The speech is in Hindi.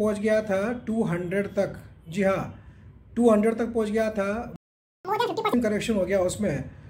पहुंच गया था 200 तक जी हाँ 200 तक पहुंच गया था मोर देन 50 परसेंट करेक्शन हो गया उसमें